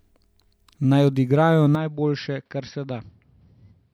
Naj odigrajo najboljše, kar se da.